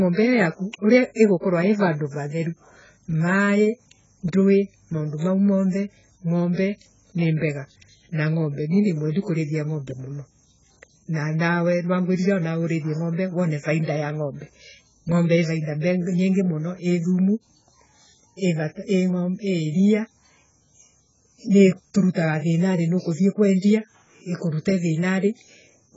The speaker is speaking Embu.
ngombe iyo yaku uria igukorwa ii vandu vatheru maii ndwi maundu mau monthe ngombe nimbega na ngombe nie nimwendu kurethia ngombe na anawe na ngwirire urethie ngombe wone vaida ya ngombe. Ngombe ii vaida nyingi muni ii thumu ii iria ni iturutaga thinari nukuthie kwendia ikurute thanri.